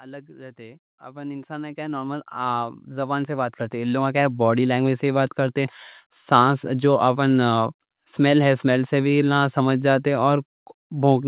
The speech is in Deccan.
الگ رہتے، اپنے انسانوں کی زبان سے بات کرتے، ان لوگوں کے باڈی لینگویج سے بات کرتے، سینس جو اپنے سمیل سے بھی سمجھ جاتے، اور بھونکنے